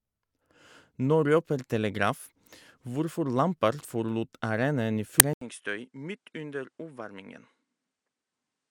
Nå røper Telegraph hvorfor Lampard forlot arenaen i treningstøy midt under oppvarmingen.